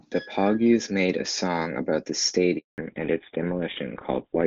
The Pogues made a song about the stadium and its demolition, called "White